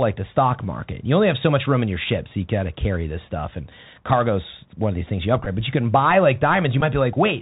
like the stock market. You only have so much room in your ship, so you gotta carry this stuff. And cargo's one of these things you upgrade. But you can buy like diamonds. You might be like, wait,